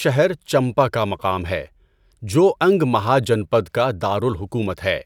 شہر چمپا کا مقام ہے، جو انگ مہاجنپد کا دار الحکومت ہے۔